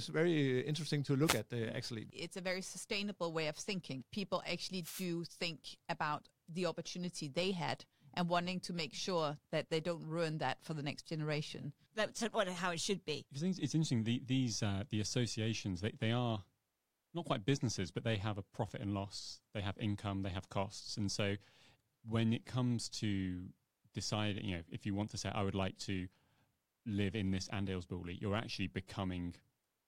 very interesting to look at actually it's a very sustainable way of thinking people actually do think about the opportunity they had and wanting to make sure that they don't ruin that for the next generation. That's what how it should be. Because it's interesting. The, these uh, the associations they, they are not quite businesses, but they have a profit and loss. They have income. They have costs. And so when it comes to deciding, you know, if you want to say, I would like to live in this andelsbolig, you're actually becoming